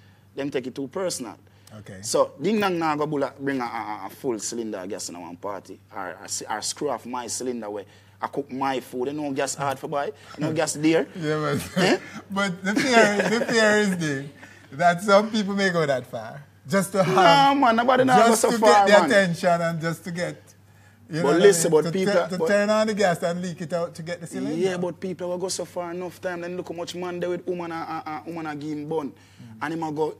them take it too personal. Okay. So ding dong now go bring a, a, a, full cylinder of gas in one party or, or, screw off my cylinder where I cook my food. You no gas hard for buy. You know gas dear. Yeah, but, eh? but the fear the fear is there that some people may go that far just to have. No, man, nobody knows Just so far, get the man. attention and just to get. You but know listen, I mean? but to people... To but, turn on the gas and leak it out to get the cylinder. Yeah, but people will go so far enough time, then look how much man they with woman and, and, and woman and give bun. Mm And him go